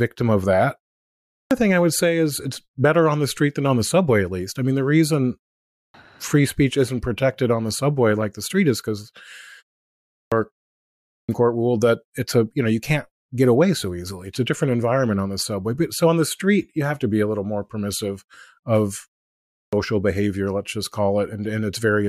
victim of that thing i would say is it's better on the street than on the subway at least i mean the reason free speech isn't protected on the subway like the street is because the York Court ruled that it's a, you know, you can't get away so easily. It's a different environment on the subway. But so on the street, you have to be a little more permissive of asocial behavior, let's just call it, and in its various